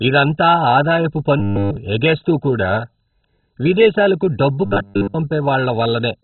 ఇదంతా ఆదాయపు పన్నును ఎగేస్తూ కూడా, విదేశాలకు డబ్బు కట్టలు పంపే వాళ్ళ వల్లనే.